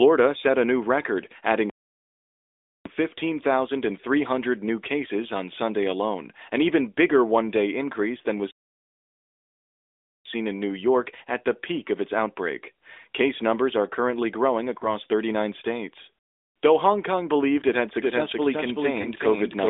Florida set a new record, adding 15,300 new cases on Sunday alone, an even bigger one day increase than was seen in New York at the peak of its outbreak. Case numbers are currently growing across 39 states. Though Hong Kong believed it had successfully contained COVID 19, a recent wave of infections is forcing the city back into